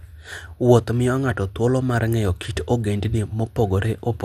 Wuoth miyo ng'ato thuolo mar ng'eyo kit ogendini mopogore